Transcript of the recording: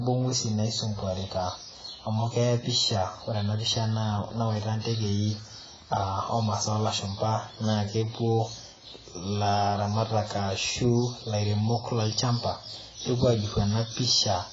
ngwesi naisumbuanita amu keya emoisha Ore ena pisha naa ontekei omasaa olashumba naa kepuo ilaramatak ashu ilaremok lolchamba, kepuo ajurhu ena pisha